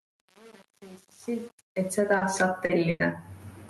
mille juures seisis silt, et seda saab tellida.